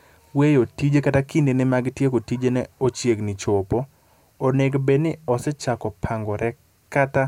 weyo tije kata kindene mag tieko tijene ochiegni chopo, onego obed ni osechako pangore kata